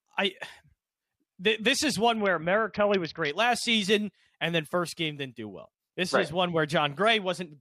I. Th- this is one where Merrill Kelly was great last season, and then first game didn't do well. This right. is one where Jon Gray wasn't